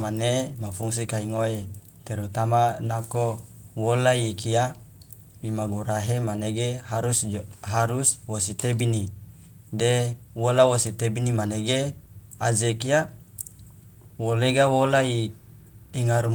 mane ma fungsi kai ngoe terutama nako wola ikia imagurahe manege harus jo harus wositebini de wola wosi tebini manege aje kia wolega wola i ngarumu